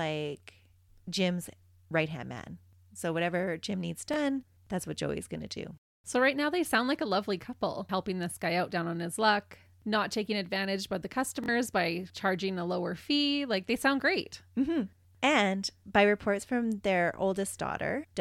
like Jim's right hand man. So whatever Jim needs done, that's what Joey's going to do. So right now they sound like a lovely couple, helping this guy out down on his luck, not taking advantage by the customers by charging a lower fee. Like they sound great. Mm-hmm. And by reports from their oldest daughter,